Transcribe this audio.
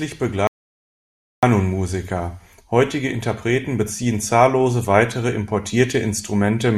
begleiten Kanun-Musiker, heutige Interpreten beziehen zahllose weitere importierte Instrumente